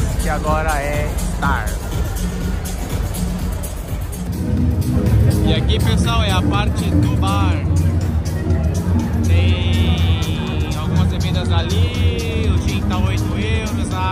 que agora é Star. E aqui, pessoal, é a parte do bar. Tem bebidas ali, o gin tá 8 euros, a